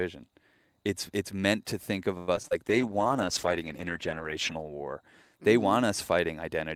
division. It's it's meant to think of us like they want us fighting an intergenerational war. They mm-hmm. want us fighting identity